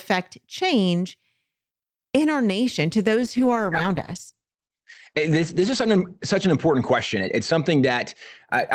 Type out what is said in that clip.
affect change in our nation to those who are around us? And eh, this, this is an, such an important question. It, it's something that uh,